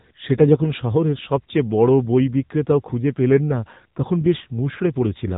সেটা যখন শহরের সবচেয়ে বড় বই বিক্রেতাও খুঁজে পেলেন না, তখন বেশ মুষড়ে পড়েছিলাম।